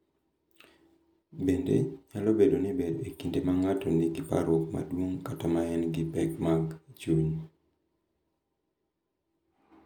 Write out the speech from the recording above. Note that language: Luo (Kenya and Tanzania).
Bende, nyalo bedo gi ber e kinde ma ng’ato nigi parruok maduong’ kata ma en gi pek mag chuny.